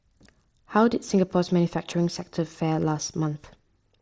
how did Singapore's manufacturing sector fare last month